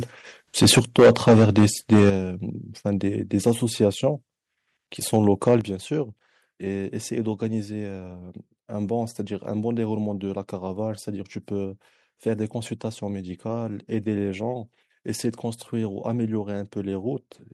c'est surtout à travers des, des, euh, enfin, des, des associations. qui sont locales, bien sûr, et essayer d'organiser euh, un bon, c'est-à-dire un bon déroulement de la caravane, c'est-à-dire tu peux faire des consultations médicales, aider les gens, essayer de construire ou améliorer un peu les routes,